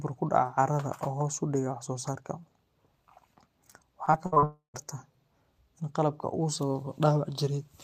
ku dhaca carrada oo hoos u dhiga wax-soosaarka. Waxaa kale oo karta in qalabka uu sababo dhaawac jireed